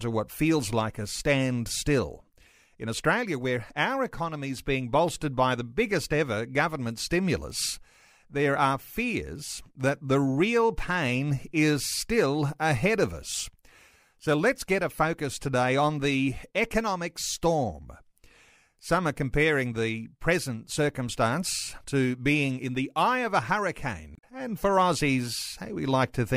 to what feels like a standstill. In Australia, where our economy is being bolstered by the biggest ever government stimulus, there are fears that the real pain is still ahead of us. So let's get a focus today on the economic storm. Some are comparing the present circumstance to being in the eye of a hurricane. And for Aussies, hey, we like to